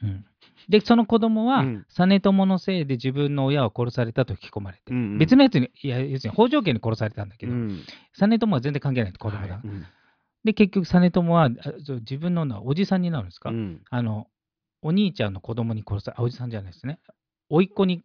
よ。うんでその子供は実朝のせいで自分の親を殺されたと引き込まれて、うん別のやつにいや要するに北条家に殺されたんだけど、うん、実朝は全然関係ない子供が、はい、うん、で結局実朝は自分のおじさんになるんですか、うん、あのお兄ちゃんの子供に殺さおじさんじゃないですね甥っ子に